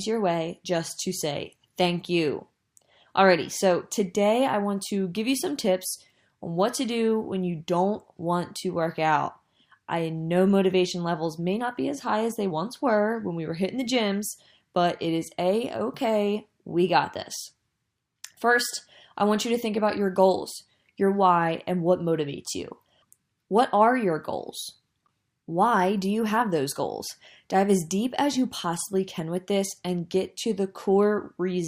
your way just to say thank you. Alrighty, so today I want to give you some tips on what to do when you don't want to work out. I know motivation levels may not be as high as they once were when we were hitting the gyms, but it is a okay. We got this. First, I want you to think about your goals, your why, and what motivates you. What are your goals? Why do you have those goals? Dive as deep as you possibly can with this and get to the core reason